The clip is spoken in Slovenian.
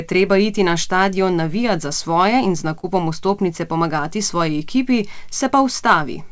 treba iti na štadion navijat za svoje in z nakupom vstopnice pomagati svoji ekipi, se pa ustavi.